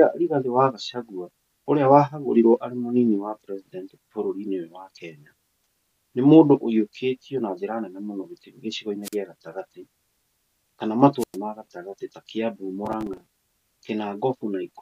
Rigathĩ wa Gacagua, ũrĩa wahagũrirwo arĩ mũnini wa president bũrũri-inĩ ũyũ wa Kenya, nĩ mũndũ ũhiũkĩtio na njĩra nene mũno gĩcigo-inĩ gĩa gatagatĩ, kana matũra magatagatĩ ta Kĩambu, Mũrang'a, Kĩnangobu, Naikuru,